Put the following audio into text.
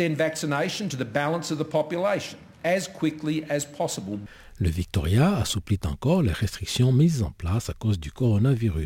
Victoria assouplit encore les restrictions mises en place à cause du coronavirus.